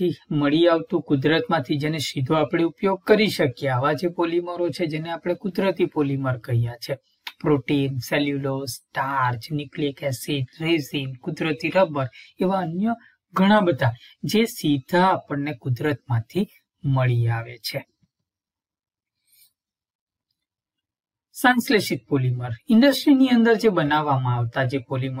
મળી આવતું કુદરતમાંથી જેને સીધો આપણે ઉપયોગ કરી શકીએ આવા જે પોલિમરો છે જેને આપણે કુદરતી પોલિમર કહીએ છીએ protein cellulose starch nucleic acid resin કુદરતી રબર એવા અન્ય ઘણા બધા જે સીધા આપણને કુદરતમાંથી મળી આવે છે સંશ્લેષિત પોલિમર ઇન્ડસ્ટ્રીની અંદર જે બનાવવામાં આવતા જે પોલિમરો